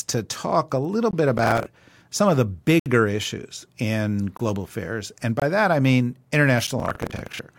to talk a little bit about some of the bigger issues in global affairs, and by that I mean international architecture.